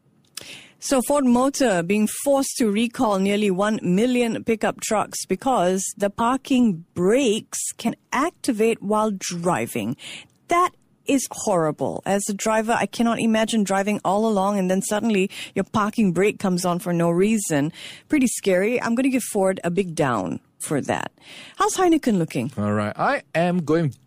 So, Ford Motor being forced to recall nearly 1 million pickup trucks because the parking brakes can activate while driving. That is horrible. As a driver, I cannot imagine driving all along and then suddenly your parking brake comes on for no reason. Pretty scary. I'm going to give Ford a big down for that. How's Heineken looking? All right. I am going